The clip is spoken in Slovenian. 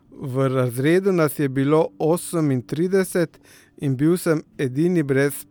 V razredu nas je bilo osemintrideset in bil sem edini brez